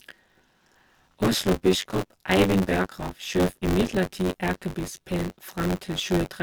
Oslobiskop Eivind Berggrav skjøv imidlertid erkebispen fram til 2030.